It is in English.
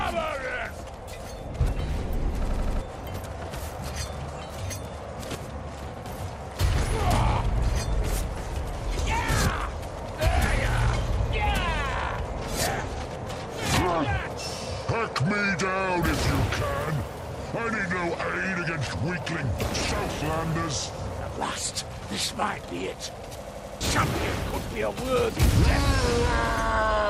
Cover it! Hack me down if you can. I need no aid against weakling Southlanders. At last. This might be it. A champion could be a worthy death.